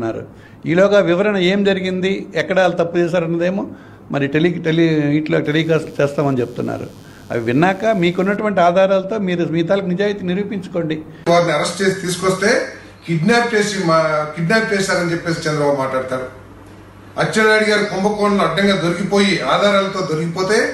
ఈలోగా వివరణ ఏం జరిగింది ఎక్కడ వాళ్ళు తప్పు చేశారన్నదేమో మరి టెలి టెలి ఇంట్లో టెలికాస్ట్ చేస్తామని చెప్తున్నారు అవి విన్నాక మీకున్నటువంటి ఆధారాలతో మీరు మీ తాలకు నిజాయితీ నిరూపించుకోండి వారిని అరెస్ట్ చేసి తీసుకొస్తే కిడ్నాప్ చేసి మా కిడ్నాప్ చేశారని చెప్పేసి చంద్రబాబు మాట్లాడతారు అచ్చెన్నాయుడు గారు కుంభకోణంలో అడ్డంగా దొరికిపోయి ఆధారాలతో దొరికిపోతే